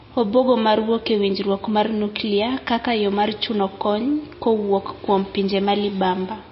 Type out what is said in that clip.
Obuogo mar wuok e winjruok mar nuklia kaka yo mar chuno kony kowuok kuom pinje ma libamba.